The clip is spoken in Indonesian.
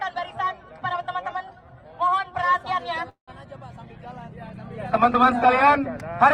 barisan kepada teman-teman. Mohon perhatiannya. Teman-teman sekalian, hari